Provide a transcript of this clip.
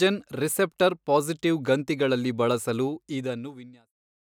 Receptor positive ಗಂತಿಗಳಲ್ಲಿ ಬಳಸಲು ಇದನ್ನು ವಿನ್ಯಾಸಗೊಳಿಸಲಾಗಿದೆ.